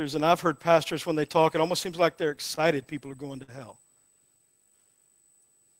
and I've heard pastors when they talk, it almost seems like they're excited people are going to hell.